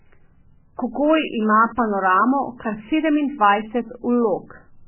Kogoj ima panoramo kar sedemindvajset vlog.